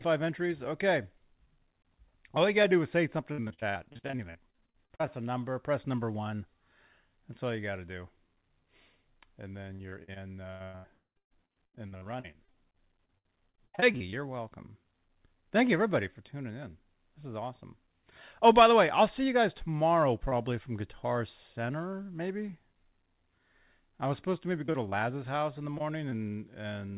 entries. Okay. All you gotta do is say something in the chat, just anything. Press a number, press number one. That's all you gotta do, and then you're in uh, in the running. Peggy, you're welcome. Thank you everybody for tuning in. This is awesome. Oh, by the way, I'll see you guys tomorrow probably from Guitar Center, maybe. I was supposed to maybe go to Laz's house in the morning and and